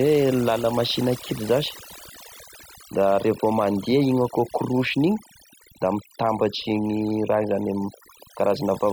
oe lala masina kidy zasy! Da rehefa mandeha igny akô korosiny igny, da mitambatry iny raha iny, karazana